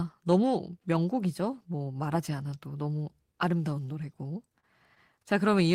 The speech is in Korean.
너무 명곡이죠? 뭐 말하지 않아도 너무 아름다운 노래고. 자, 그러면